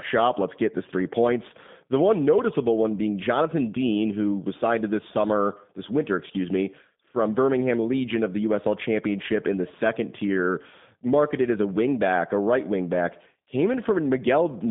shop. Let's get this three points. The one noticeable one being Jonathan Dean, who was signed to this summer, this winter, excuse me, from Birmingham Legion of the USL Championship in the second tier, marketed as a wingback, a right wingback, came in from Miguel